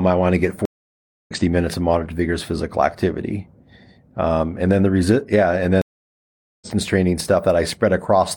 I want to get 60 minutes of moderate to vigorous physical activity. Um, and then the resist, yeah, and then resistance training stuff that I spread across